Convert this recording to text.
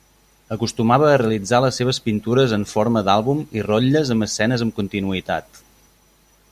Acostumava a realitzar les seves pintures en forma d'àlbum i rotlles amb escenes amb continuïtat.